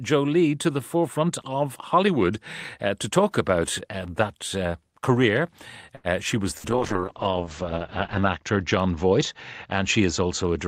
Jolie to the forefront of Hollywood uh, to talk about uh, that. Uh, career. Uh, she was the daughter of uh, an actor, Jon Voight, and she is also a